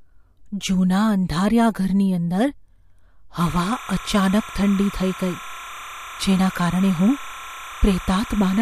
જૂના અંધારિયા ઘરની અંદર હવા અચાનક ઠંડી થઈ ગઈ, જેના કારણે હું પ્રેતાત્માના